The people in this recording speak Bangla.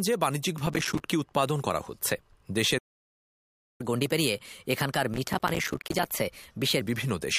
বাণিজ্যিকভাবে শুটকি উৎপাদন করা হচ্ছে দেশের গণ্ডি পেরিয়ে এখানকার মিঠা পানির শুটকি যাচ্ছে বিশ্বের বিভিন্ন দেশে